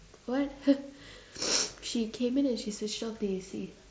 what she came in and she switched off the A_C